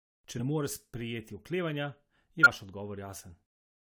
Če ne more sprejeti oklevanja, vaš odgovor jasen.